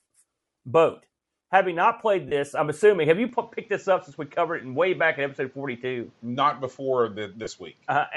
Bode having not played this, I'm assuming, have you picked this up since we covered it in way back in episode 42? Not before the, this week. Uh,